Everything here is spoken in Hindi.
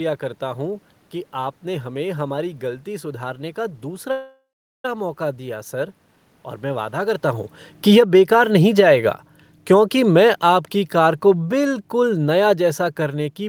करता हूँ कि आपने हमें हमारी गलती सुधारने का दूसरा मौका दिया, सर और मैं वादा करता हूँ कि यह बेकार नहीं जाएगा, क्योंकि मैं आपकी कार को बिलकुल नया जैसा करने की पूरी कोशिश